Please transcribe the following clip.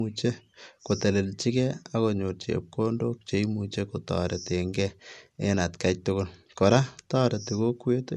cheimuchei ii koteleljigei ak konyoor chepkondook cheimuchei kotareteen gei en at gai tugul, kora kotaretii kokweet